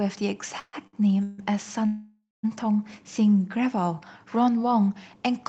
have the exact name as Santokh Singh Grewal Ron Wong and